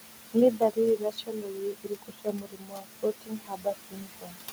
Nĩ ndariri na cionereria irĩkũ cia mũrimũ wa Floating Harbor syndrome?